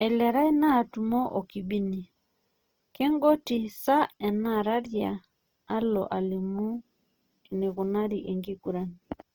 Elerai naatumo o Kibini, ke Ngoti sa enaa Raria olo alimu enikunari enking'uran.